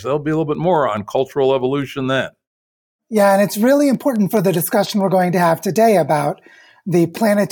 So there'll be a little bit more on cultural evolution then. Yeah, and it's really important for the discussion we're going to have today about the planetary